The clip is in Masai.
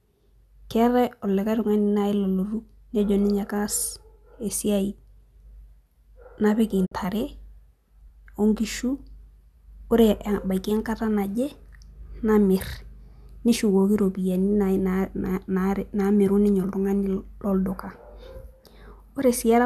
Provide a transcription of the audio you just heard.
keetai olikae tung'ani naai lolotu nejo kaas esiai napik ntare onkishu ore ebaiki enkata naje namirr neshukoki iropiyiani naai naamiru ninye oltung'ani lolduka, ore sii